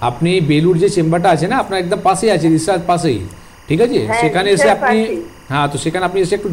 আপনি বেলুর যে চেম্বারটা আছে না আপনার একদম পাশেই আছে রিসরাজ পাশেই ঠিক আছে হ্যাঁ, সেখানে এসে আপনি হ্যাঁ তো সেখানে আপনি এসে একটু